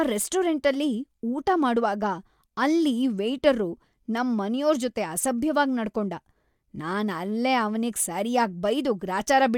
ರೆಸ್ಟೋರಂಟಲ್ಲಿ ಊಟ ಮಾಡ್ವಾಗ ಅಲ್ಲೀ ವೇಯ್ಟರ್ರು ನಮ್ ಮನೆಯೋರ್‌ ಜೊತೆ ಅಸಭ್ಯವಾಗ್‌ ನಡ್ಕೊಂಡ, ನಾನ್‌ ಅಲ್ಲೇ ಅವ್ನಿಗ್‌ ಸರ್ಯಾಗ್‌ ಬೈದು ಗ್ರಾಚಾರ